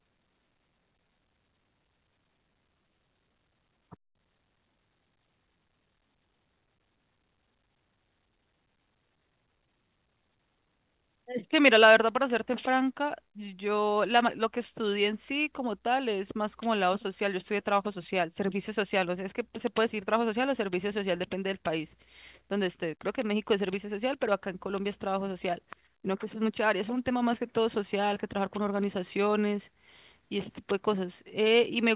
Es que mira, la verdad, para serte franca, yo la ma- lo que estudié en sí como tal es más como el lado social. Yo estudié trabajo social, servicio social. O sea, es que se puede decir trabajo social o servicio social, depende del país donde esté. Creo que en México es servicio social, pero acá en Colombia es trabajo social. No que eso es mucha área, es un tema más que todo social, que trabajar con organizaciones y ese tipo de cosas. Eh, y me